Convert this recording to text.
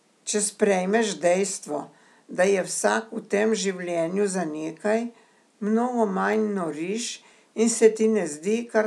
Če sprejmeš dejstvo, da je vsak v tem življenju za nekaj, mnogo manj noriš in se ti ne zdi kar